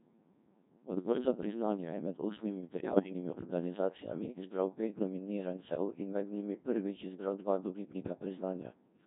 Odbor za priznanja je med osmimi prijavljenimi organizacijami izbral pet nominirancev in med njimi prvič izbral dva dobitnika priznanja.